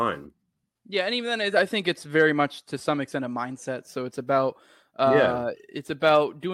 fine. Yeah, and even then, I think it's very much to some extent a mindset. So it's about uh, yeah. it's about doing